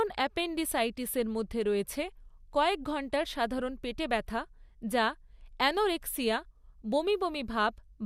অ্যাপেন্ডিসাইটিসের মধ্যে রয়েছে কয়েক ঘণ্টার সাধারণ পেটে ব্যথা যা অ্যানোরেক্সিয়া, বমি বমি ভাব